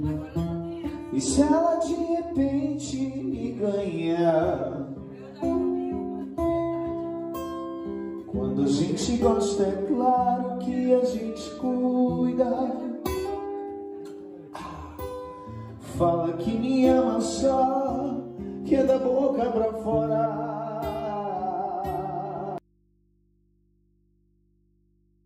E se ela de repente me ganhar Quando a gente gosta é claro que a gente cuida Fala que me ama só Que é da boca pra fora